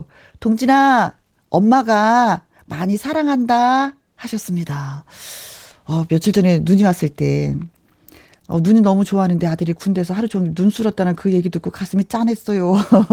동진아, 엄마가 많이 사랑한다 하셨습니다. 어, 며칠 전에 눈이 왔을 때, 어, 눈이 너무 좋아하는데 아들이 군대에서 하루 종일 눈 쓸었다는 그 얘기 듣고 가슴이 짠했어요.